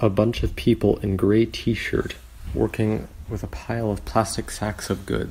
A bunch of people in gray tshirt working with a pile of plastic sacks of goods.